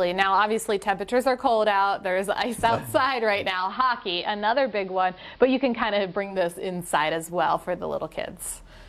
Now, obviously, temperatures are cold out. There's ice outside right now. Hockey, another big one. But you can kind of bring this inside as well for the little kids.